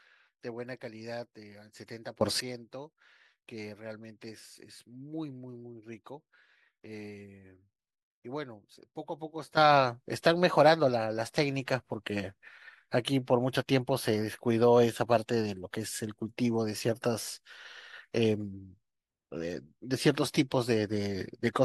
de buena calidad, eh, al 70%, que realmente es, es muy, muy, muy rico. eh, y bueno, se- poco a poco está, están mejorando la- las técnicas porque Aquí por mucho tiempo se descuidó esa parte de lo que es el cultivo de ciertas em, de, de ciertos tipos de, de, de